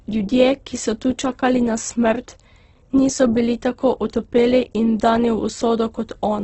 Ljudje, ki so tu čakali na smrt, niso bili tako otopeli in vdani v usodo kot